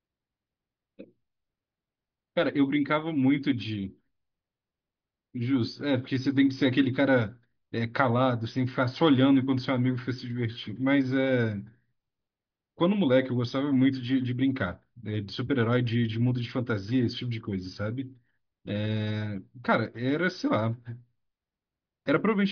Cara, eu brincava muito de. Justo, é, porque você tem que ser aquele cara é, calado, você tem que ficar só olhando enquanto seu amigo fica se divertindo. Mas é. Quando moleque, eu gostava muito de, de brincar, eh, de super-herói, de, de mundo de fantasia, esse tipo de coisa, sabe? É, Cara, era, sei lá, era provavelmente